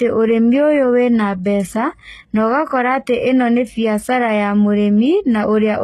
ũrĩmi ũyũ wĩna mbeca, na ũgakora atĩ ĩno nĩ biacara ya mũrĩmi, na ũrĩa